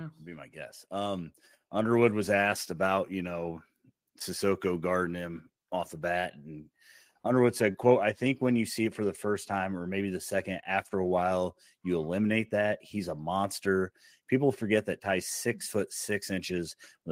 yeah. Would be my guess. Um, Underwood was asked about, you know, Sissoko guarding him off the bat, and Underwood said, quote, I think when you see it for the first time or maybe the second, after a while, you eliminate that. He's a monster. People forget that Ty's six foot six inches with